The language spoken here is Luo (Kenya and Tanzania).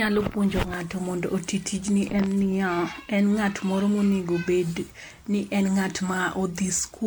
inyalo puonjo ng'ato mondo oti tijni en niya en ng'at moro monego bed ni en ng'at modhi skul